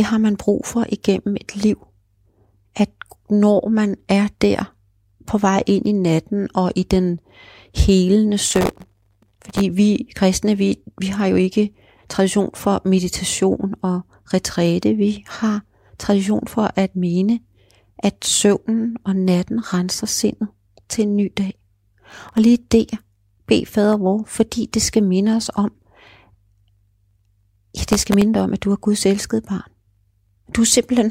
har man brug for igennem et liv. At når man er der på vej ind i natten og i den helende søvn, fordi vi kristne, vi, vi har jo ikke tradition for meditation og retræte. Vi har tradition for at mene, at søvnen og natten renser sindet til en ny dag. Og lige der, bed fader vor, fordi det skal minde os om, Ja, det skal minde dig om, at du er Guds elskede barn. Du er simpelthen